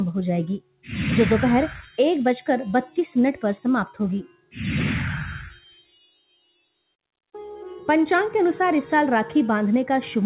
हो जाएगी जो दोपहर एक बजकर बत्तीस मिनट पर समाप्त होगी पंचांग के अनुसार इस साल राखी बांधने का शुभ